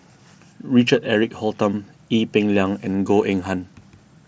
Richard Eric Holttum Ee Peng Liang and Goh Eng Han